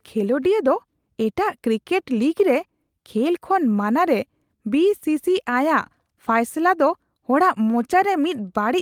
ᱠᱷᱮᱞᱚᱱᱰᱤᱭᱟᱹ ᱫᱚ ᱮᱴᱟᱜ cricket league ᱨᱮ ᱠᱷᱮᱞ ᱠᱷᱚᱱ ᱢᱟᱱᱟᱨᱮ ᱵᱤᱥᱤᱥᱤ (BCCI's) ᱟᱜ ᱯᱷᱟᱭᱥᱟᱞᱟ ᱫᱚ ᱦᱚᱲᱟᱜ ᱢᱚᱪᱟ ᱨᱮ ᱢᱤᱫ ᱵᱟᱹᱲᱤᱡ